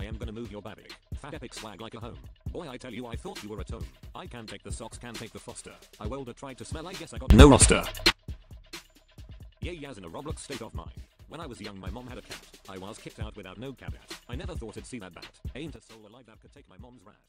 am gonna move your babic. Fat epic swag like a home. Boy I tell you I thought you were at home. I can take the socks can take the foster. I welder tried to smell I guess I got no roster. Yay Yaz, in a Roblox state of mind. When I was young my mom had a cat. I was kicked out without no caveat. I never thought I'd see that bat. Ain't a soul alive that could take my mom's rat.